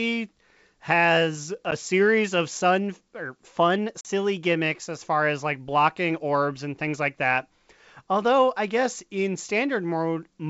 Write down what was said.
has a series of sun or fun, silly gimmicks as far as like blocking orbs and things like that. Although I guess in standard mode,